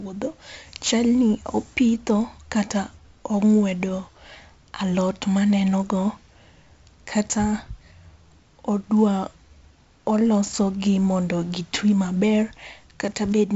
puodho, chalni opitho kata ong'wedo alot maneno go, kata odwa olosogi mondo gitwi maber, kata bedni